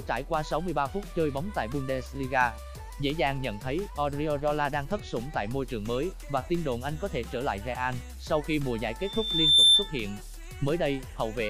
trải qua 63 phút chơi bóng tại Bundesliga. Dễ dàng nhận thấy Oriola đang thất sủng tại môi trường mới và tin đồn anh có thể trở lại Real sau khi mùa giải kết thúc liên tục xuất hiện. Mới đây, hậu vệ